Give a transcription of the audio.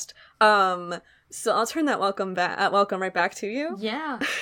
Um, so I'll turn that welcome back, uh, welcome right back to you. Yeah,